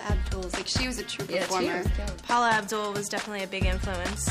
Abduls. Like she was a true performer. Paula Abdul was definitely a big influence